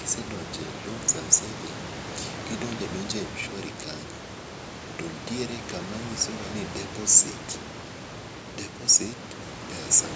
isedonje e loans and savings idonjo adonja e mshwari kano to nitiere ka ma ng'iso ga ni deposit , deposit pesa